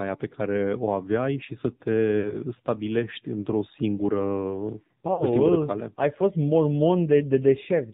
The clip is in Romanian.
aia pe care o aveai și să te stabilești într-o singură Paul, singură cale. ai fost mormon de, de deșert.